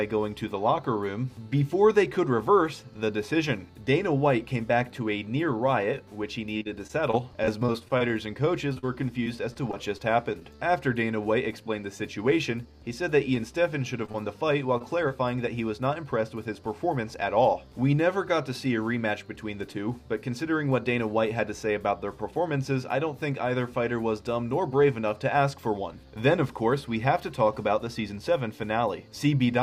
going to the locker room before they could reverse the decision. Dana White came back to a near riot, which he needed to settle, as most fighters and coaches were confused as to what just happened. After Dana White explained the situation, he said that Ian Steffen should have won the fight while clarifying that he was not impressed with his performance at all. We never got to see a rematch between the two, but considering what Dana White had to say about their performances, I don't think either fighter was dumb nor brave enough to ask for one. Then, of course, we have to talk about the Season 7 finale, CB